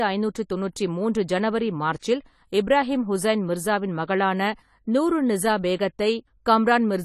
ஐநூற்றி தொண்ணூற்றி மூன்று ஜனவரி/மார்ச்சில் இப்ராஹிம் ஹுசைன் மிர்சாவின் மகளான நூர் உன்-நிசா பேகத்தை கம்ரான்